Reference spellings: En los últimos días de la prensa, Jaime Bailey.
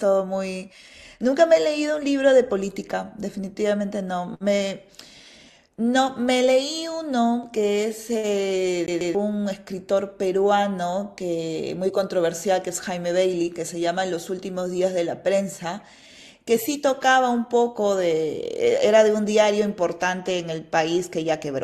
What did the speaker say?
todo muy... Nunca me he leído un libro de política, definitivamente no. Me, no, me leí uno que es eh, un escritor peruano que muy controversial, que es Jaime Bailey, que se llama En los últimos días de la prensa, que sí tocaba un poco de... Era de un diario importante en el país que ya quebró